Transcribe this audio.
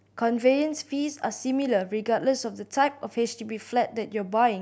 conveyance fees are similar regardless of the type of H D B flat that you are buying